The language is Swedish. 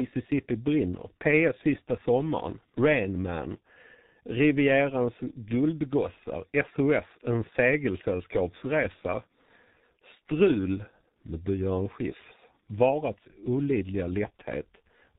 Mississippi brinner. PS sista sommaren. Rain Man. Rivierans guldgossar. SOS. En segelsällskapsresa. Strul med Björn Skifs. Varats olidliga lätthet.